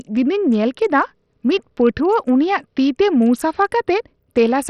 ᱫᱤᱱᱤᱧ ᱧᱮᱞ ᱠᱮᱫᱟ ᱢᱤᱫ ᱯᱟᱹᱴᱷᱣᱟᱹ ᱩᱱᱤᱭᱟᱜ ᱛᱤᱛᱮ ᱢᱩᱸ ᱥᱟᱯᱷᱟ ᱠᱟᱛᱮᱫ ᱛᱮᱞᱟ